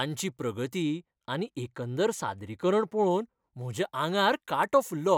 तांची प्रगती आनी एकंदर सादरीकरण पळोवन म्हज्या आंगार कांटो फुल्लो.